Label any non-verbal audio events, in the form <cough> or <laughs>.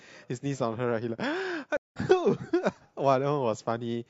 he sneezed on her right ah choo <laughs> !wah! that one was funny